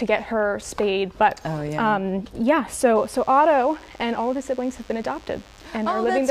get her spayed. But oh, yeah. Um, yeah, so so Otto and all of his siblings have been adopted and oh, are living